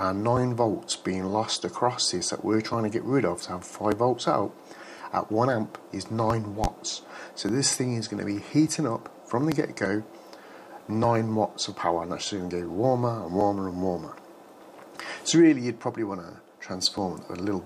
our nine volts being lost across this that we're trying to get rid of to have five volts out at 1 amp is 9 watts. So this thing is going to be heating up from the get-go 9 watts of power and that's going to go warmer and warmer and warmer. So really you'd probably want to transform a little